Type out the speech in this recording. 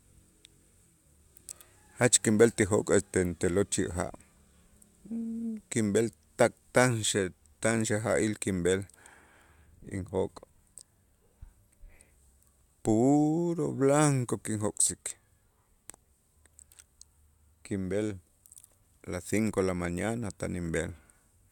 jach kinb'el ti jok' este te'lo' chi' ja' kinb'el tak tan xe- tan xeja'il kinb'el injok' puro blanco kinjok'sik kinb'el las cinco de la mañana tan inb'el,